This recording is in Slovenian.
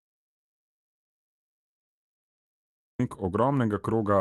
lastnik ogromnega kroga